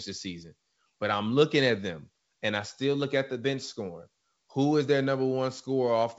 the season. But I'm looking at them, and I still look at the bench scoring. Who is their number one scorer off